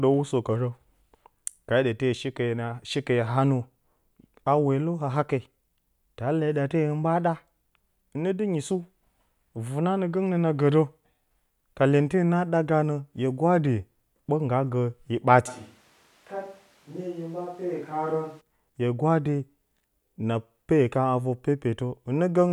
dəw, usəkətə, ka da te hye shikeena, hye shike ha haa nə, haa hwelə ha hake talee ɗate hɨn ɓaa ɗa, hɨnə dɨ nyisu, vɨnanə gəgnə na gədə ka iyente na ɗaa gaanə, hye gwaaɗɨ ɓə ngga gə i, ɓaati. Kat mye hin ɓa peyo kaarə, hye gwaadi, na peeyo, kaarə a vor pepetə hɨnə nggəgnə